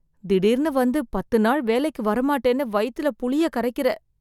திடிர்னு வந்து பத்து நாள் வேலைக்கு வர மாட்டேன்னு வயித்துல புளிய கரைக்குற.